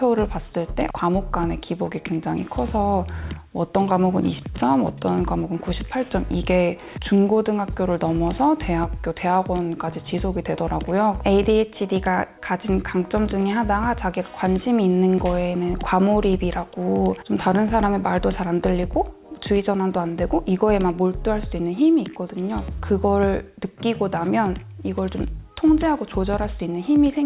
봤을 때 과목 간의 기복이 굉장히 커서 뭐 어떤 과목은 20점, 어떤 과목은 98점 이게 중고등학교를 넘어서 대학교, 대학원까지 지속이 되더라고요. ADHD가 가진 강점 중에 하나가 자기가 관심이 있는 거에는 과몰입이라고 좀 다른 사람의 말도 잘 안 들리고 주의 전환도 안 되고 이거에만 몰두할 수 있는 힘이 있거든요. 그걸 느끼고 나면 이걸 좀 통제하고 조절할 수 있는 힘이